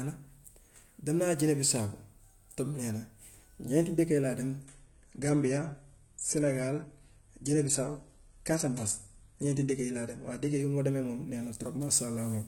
na. Dem naa guinée-bissau tam neex na, ñeenti dëkk yooyu laa dem gambia, sénégal, guinée-bissau, casamance, ñeenti dëkk yii laa dem, waaye dëkk yi ma demee moom neex na trop masha allah waaw